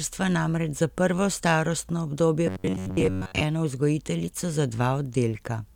namreč za prvo starostno obdobje predvideva eno vzgojiteljico za dva oddelka.